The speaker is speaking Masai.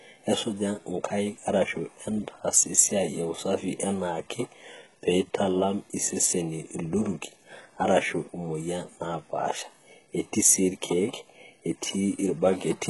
esuja nkaik arashu entaas esiai e usafi enaake pee italam iseseni ildurruki arashu emoyian naapaaasha, etii sii irkiek etii irbuketi